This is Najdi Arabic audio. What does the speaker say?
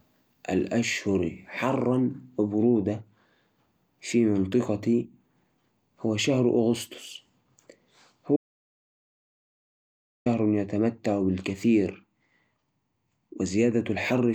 واضح. بالنسبة للرطوبة، شهر أغسطس هو خاصة مع ارتفاع درجات الحرارة. أما أكثر الأشهر جفافا فهو ديسمبر،